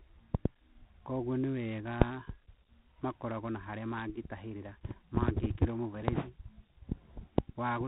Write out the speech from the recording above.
kũguo nĩ wega makoragwo na harĩa mangĩtahĩrĩra mangĩĩkĩra mũberethi wa